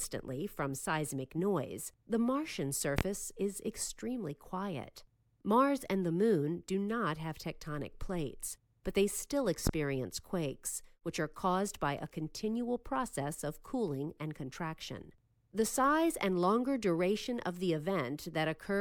constantly from seismic noise, the Martian surface is extremely quiet. Mars and the Moon do not have tectonic plates, but they still experience quakes, which are caused by a continual process of cooling and contraction. The size and longer duration of the event that occurred